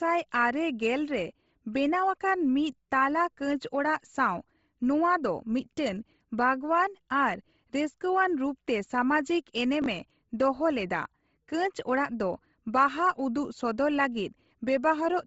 ᱑᱘᱙᱐ ᱨᱮ ᱵᱮᱱᱟᱣ ᱟᱠᱟᱱ ᱢᱤᱫ ᱛᱟᱞᱟ ᱠᱟᱸᱪ ᱚᱲᱟᱜ ᱥᱟᱣ ᱱᱚᱣᱟ ᱫᱚ ᱢᱤᱫᱴᱟᱝ ᱵᱟᱜᱽᱣᱟᱱ ᱟᱨ ᱨᱟᱹᱥᱠᱟᱹᱣᱟᱱ ᱨᱩᱯᱛᱮ ᱥᱟᱢᱟᱡᱤᱠ ᱮᱱᱮᱢᱮ ᱫᱚᱦᱚ ᱞᱮᱫᱟ, ᱠᱟᱸᱪ ᱚᱲᱟᱜ ᱫᱚ ᱵᱟᱦᱟ ᱩᱫᱩᱜ ᱥᱚᱫᱚᱨ ᱞᱟᱹᱜᱤᱫ ᱵᱮᱣᱦᱟᱨᱚᱜ